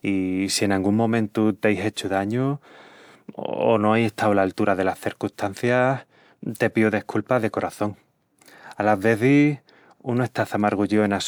i si en angún momentu t'ei hechu dañu o no ei estau ala altura delas cercustancias, te píu desculpas de coraçón. Alas vezis unu está çamargullíu enas